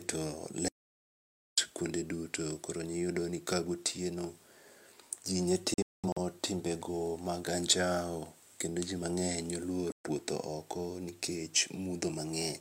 keto kuonde duto koro niyudoni ka gotieno jii netimo timbego mag anjau kendo jii mang'eny noluor wuotho oko nikech mudho mang'eny.